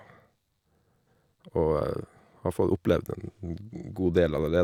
Og har fått opplevd en god del allerede.